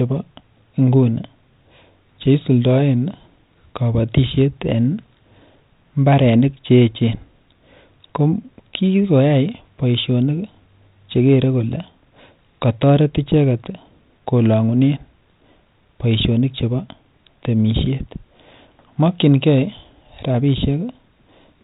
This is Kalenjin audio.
chebo inguni Che isuldoen kabatisiet en mbarenik Che echen ko ki koyai boisionik Che kere kole kotoret icheget kolongunen boisionik chebo temisiet mokyingei rabisiek